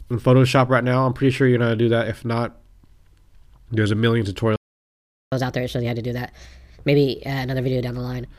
in Photoshop right now. I'm pretty sure you're going to do that. If not, there's a million tutorials out there that shows you how to do that. Maybe uh, another video down the line.